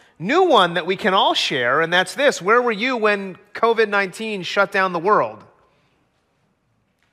new one that we can all share, and that's this Where were you when COVID 19 shut down the world?